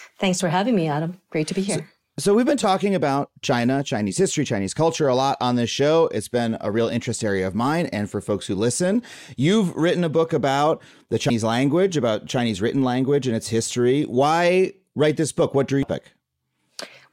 Thanks for having me, Adam. Great to be here. So- so, we've been talking about China, Chinese history, Chinese culture a lot on this show. It's been a real interest area of mine. And for folks who listen, you've written a book about the Chinese language, about Chinese written language and its history. Why write this book? What drew topic?